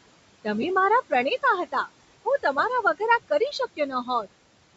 તમે મારા પ્રણેતા હતા! હું તમારા વગર આ કરી શક્યો ન હોત.